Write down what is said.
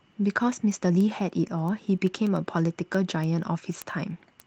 because Mister lee had IT all he became A political giant of his time